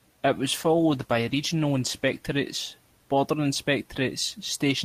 It was followed by Regional Inspectorates, Border Inspectorates, stations